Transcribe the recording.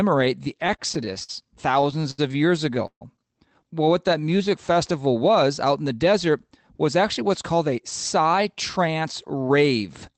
commemorate the Exodus thousands of years ago. Well, what that music festival was out in the desert was actually what's called a Psy Trance Rave.